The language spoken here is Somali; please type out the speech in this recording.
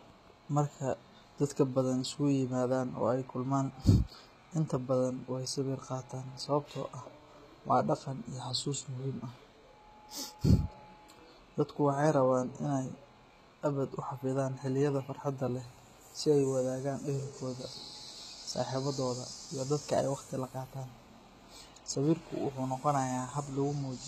Marka dadka Badhan isugu yimaadaan oo ay kulmaan, inta badan way sawir qaataan sababtoo ah waa dhaqan iyo xasuus muhiim ah. Dadku waxay rabaan inay abad u xafidaan xilliyada farxadda leh ee ay wadaagaan ehelkooda, saaxiibadooda, iyo dadka ay waqti la qaataan. Sawirku wuxuu noqday hab lagu muujiyo